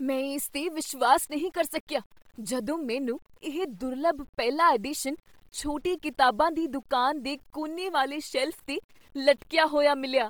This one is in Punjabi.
ਮੈਂ ਇਸ 'ਤੇ ਵਿਸ਼ਵਾਸ ਨਹੀਂ ਕਰ ਸਕਿਆ ਜਦੋਂ ਮੈਨੂੰ ਇਹ ਦੁਰਲੱਭ ਪਹਿਲਾ ਐਡੀਸ਼ਨ ਛੋਟੀ ਕਿਤਾਬਾਂ ਦੀ ਦੁਕਾਨ ਦੇ ਕੋਨੇ ਵਾਲੇ ਸ਼ੈਲਫ 'ਤੇ ਲਟਕਿਆ ਹੋਇਆ ਮਿਲਿਆ।